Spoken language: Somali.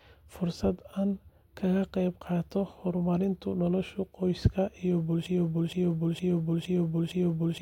fursad aan kaga qeyb qaato horumarinta nolosha qoyskayga iyo bulshadayda,